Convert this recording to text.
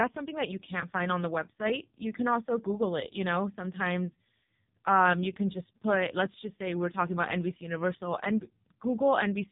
that's something that you can't find on the website, you can also Google it. You know, sometimes um, you can just put let's just say we're talking about NBC Universal and Google NBC